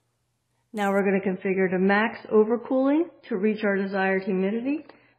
now we're going to configure the max overcooling to reach our desired humidity.